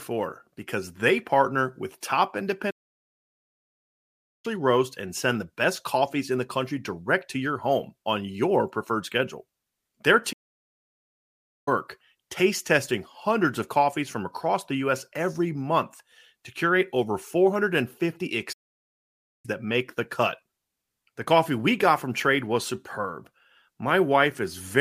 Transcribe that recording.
before because they partner with top independent roast and send the best coffees in the country direct to your home on your preferred schedule. Their team work, taste testing hundreds of coffees from across the US every month to curate over 450 that make the cut. The coffee we got from Trade was superb. My wife is very